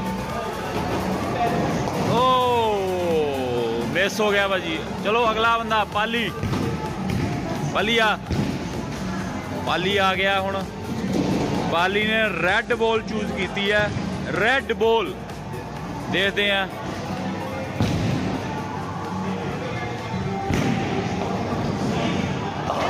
miss ਹੋ ਗਿਆ ਭਾਜੀ ਚਲੋ ਅਗਲਾ ਬੰਦਾ ਪਾਲੀ ਪਾਲੀ ਆ ਪਾਲੀ ਆ ਗਿਆ ਹੁਣ ਬਾਲੀ ਨੇ ਰੈੱਡ ਬੋਲ ਚੂਜ਼ ਕੀਤੀ ਹੈ ਰੈੱਡ ਬੋਲ ਦੇਖਦੇ ਆਂ